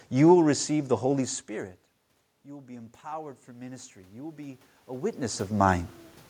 you will receive the Holy Spirit. You will be empowered for ministry. You will be a witness of mine.